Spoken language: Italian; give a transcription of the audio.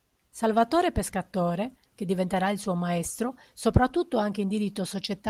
Salvatore Pescatore che diventerà il suo maestro, soprattutto anche in diritto societario